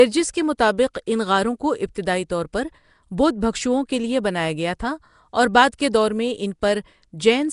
bridges کے مطابق ان غاروں کو ابتدائی طور پر بدھ بھکشوں کے لیے بنایا گیا تھا اور بعد کے دور میں ان پر جین